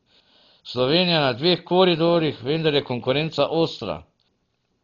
Slovenija je na dveh koridorjih, vendar je konkurenca ostra.